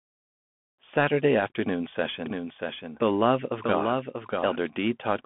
Saturday afternoon session The Love of God, Elder D. Todd